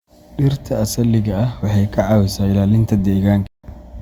Dhirta asaliga ah waxay ka caawisaa ilaalinta deegaanka.